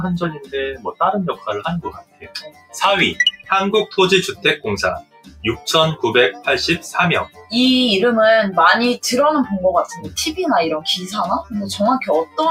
한전인데 뭐 다른 역할을 하는 것 같아요 4위 한국토지주택공사 6,984명 이 이름은 많이 들어는 본 것 같은데 TV나 이런 기사나? 근데 정확히 어떤